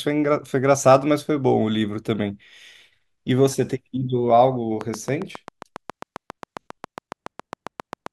foi, engra... foi engraçado, mas foi bom o livro também. E você tem lido algo recente?